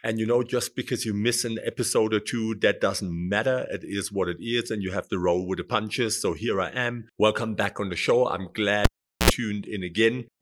And you know, just because you miss an episode or two, that doesn't matter. It is what it is and you have to roll with the punches. So here I am. Welcome back on the show. I'm glad tuned in again